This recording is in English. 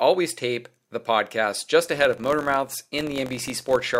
always tape the podcast just ahead of MotorMouths in the NBC Sports